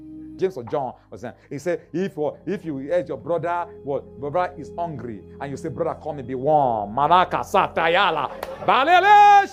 James or John was saying. He said, if, if you urge your brother, what well, brother is hungry, and you say, brother, come and be warm. Malaka satayala. Balele